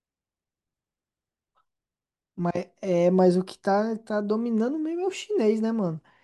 Mas, é, mas o que tá, tá dominando mesmo é o chinês, né, mano?